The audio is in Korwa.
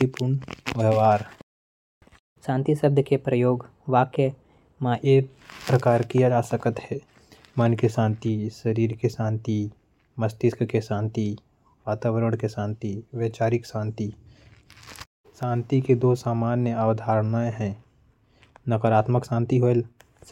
शांत बुढ़ापा।